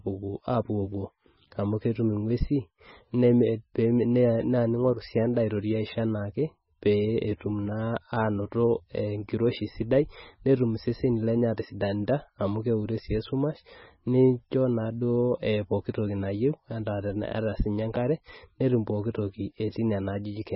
apuku apuopuo, amu ketum ing'uesi, na ning'oru si endaa aitoti aisho enaake, pee etum naa anoto enkiroshi sidai, netum iseseni lenye atisidanita, amu keure si esumash, nincho naduo pooki toki nayieu, ata sinye enkare, netum pooki toki etii nena ajijik